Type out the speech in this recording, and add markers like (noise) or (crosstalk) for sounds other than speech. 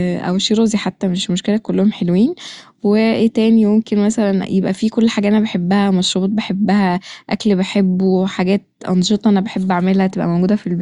(hesitation) أو شيرازي حتى مش مشكلة كلهم حلوين وايه تاني ممكن مثلا يبقى في كل حاجة انا بحبها مشروبات بحبها أكل بحبه حاجات أنشطة أنا بحب أعملها تبقى موجودة ف